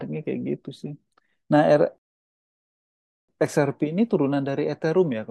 Menariknya kayak gitu sih. Nah, R- XRP ini turunan dari Ethereum ya